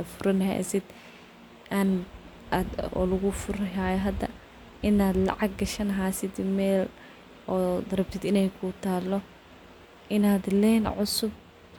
sificn uhagajisid in len cusub